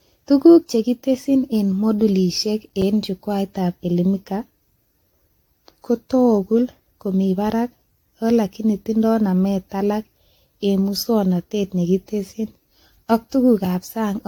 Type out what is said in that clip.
Tuguk chekitesyi eng modulishek eng chukwaitab Elimika kotogul komi barak alakini tindoi namet alak eng muswonotet nekitesyi ak tugukab sang